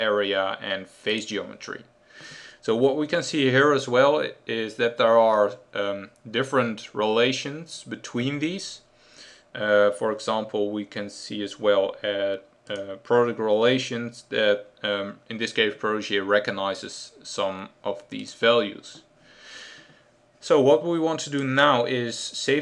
area and face geometry. So what we can see here as well is that there are um, different relations between these. Uh, for example, we can see as well at uh, uh, product relations that um, in this case Protege recognizes some of these values. So what we want to do now is save